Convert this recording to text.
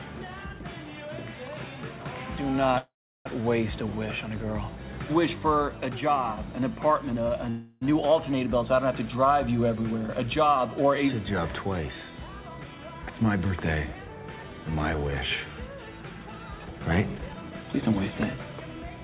Do not waste a wish on a girl wish for a job, an apartment, a, a new alternator belt so I don't have to drive you everywhere, a job or a. It's a job twice. It's my birthday, my wish. Right? Please don't waste it.